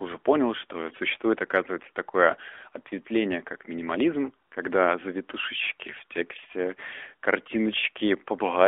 уже понял, что существует, оказывается, такое ответвление, как минимализм, когда завитушечки в тексте, картиночки побогаче,